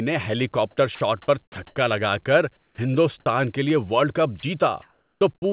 نے helicopter shot پر چھکا لگا کر ہندوستان کے لیے ورلڈ کپ جیتا تو پورا